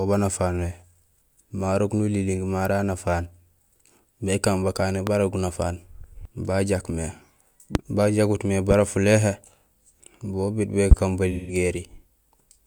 aw banafané marok nuliling maré aw anafaan békaan bakané bara gunafaan bajak mé bajagut mé bara fuléhé bo ubiit bo ékaan balingéri